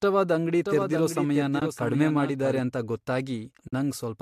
ಅಂಗ್ಡಿ ತೆರ್ದಿರೋ ಸಮಯನ ಕಡ್ಮೆ ಮಾಡಿದಾರೆ ಅಂತ ಗೊತ್ತಾಗಿ ನಂಗ್ ಸ್ವಲ್ಪ